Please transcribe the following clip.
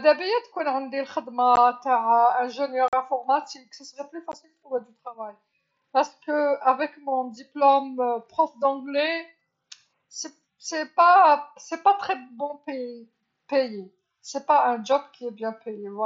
مذا بيا تكون عندي الخدمة تع مهندس كمبيوتر سيكون من الأسهل بالنسبة لي العمل، لأنه مع شهادة مدرس اللغة الإنجليزية، فأنا لست لست جيدًا جدًا في الجر، إنها ليست وظيفة جيدة الأجر، هذا كل شيء.